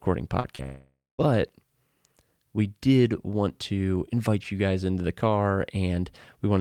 recording podcast. But we did want to invite you guys into the car and we wanted